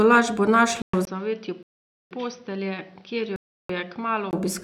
tolažbo našla v zavetju postelje, kjer jo je kmalu obiskal